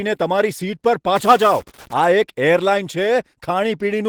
તમારી સીટ પર પાછા જાઓ. આ એક એરલાઇન છે, ખાણીપીણીનું